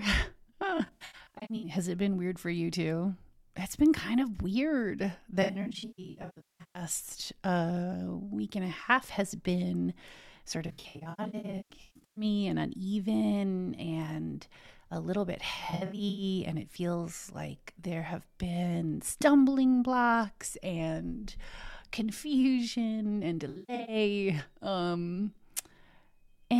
I mean, has it been weird for you too? It's been kind of weird. The energy of the past uh, week and a half has been sort of chaotic for me and uneven and a little bit heavy. And it feels like there have been stumbling blocks and confusion and delay. Um,